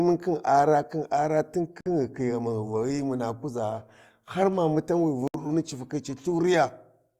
mun khin ara khin ara tin khin ghi khi ghama ni muna kuʒa’a har mamutan wi Vurɗuni ci fakhi ci lyhuriya.